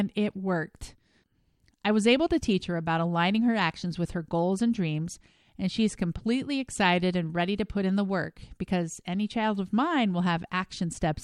and it worked. I was able to teach her about aligning her actions with her goals and dreams, and she's completely excited and ready to put in the work because any child of mine will have action steps